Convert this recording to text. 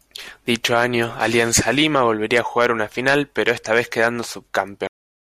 Dicho año, Alianza Lima volvería a jugar una final, pero esta vez quedando subcampeón.